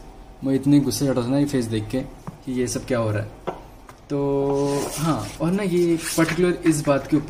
मैं इतने गुस्से चढ़ा था ना ये फेस देख के कि ये सब क्या हो रहा है तो हाँ और ना ये पर्टिकुलर इस बात के ऊपर